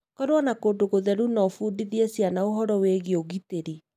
Korwo na kũndũ gũtheru na ũbundithie ciana ũhoro wĩĩgie ũgitĩri